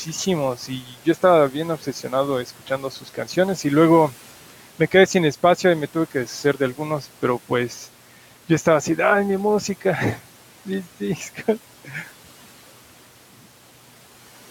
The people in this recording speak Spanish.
muchísimos y yo estaba bien obsesionado escuchando sus canciones y luego me quedé sin espacio y me tuve que deshacer de algunos, pero pues yo estaba así, ay, mi música, mis discos.